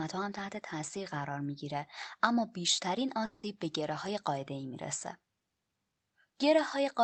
ها هم تحت تاثیر قرار میگیره اما بیشترین آسیب به گره های قاعده ای میرسه. گره های